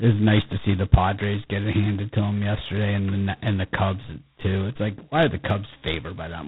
it was nice to see the Padres get it handed to them yesterday, and the and the Cubs too. It's like why are the Cubs favored by that